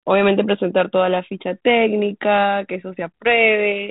obviamente presentar toda la ficha técnica, que eso se apruebe,